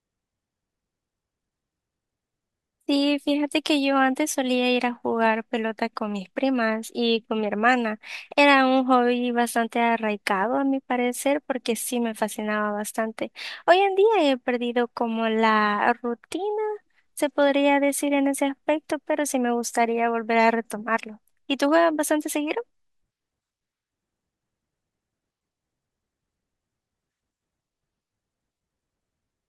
Sí, fíjate que yo antes solía ir a jugar pelota con mis primas y con mi hermana. Era un hobby bastante arraigado, a mi parecer, porque sí me fascinaba bastante. Hoy en día he perdido como la rutina, se podría decir en ese aspecto, pero sí me gustaría volver a retomarlo. ¿Y tú juegas bastante seguido?